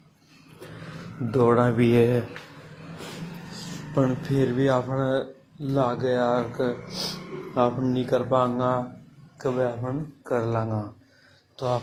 दौड़ा भी हे पण फेर भी अपने लागे के आपन नि कर सका या फेर के भई आपन कर लांगा। फेर ऊ